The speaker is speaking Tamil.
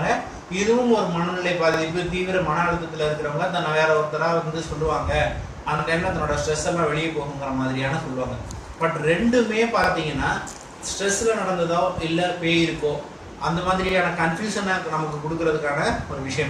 இதுவும் ஒரு மனநிலை பாதிப்பு தீவிர மன அழுத்தத்தில் இருக்கிறவங்க தன்னை வேற ஒருத்தராக வந்து சொல்லுவாங்க அந்த டைம்ல தன்னோட ஸ்ட்ரெஸ் எல்லாம் வெளியே போகுங்கிற மாதிரியான சொல்லுவாங்க பட் ரெண்டுமே பார்த்தீங்கன்னா ஸ்ட்ரெஸ்ஸில் நடந்ததோ இல்லை பேய் இருக்கோ அந்த மாதிரியான கன்ஃபியூஷனை நமக்கு கொடுக்கறதுக்கான ஒரு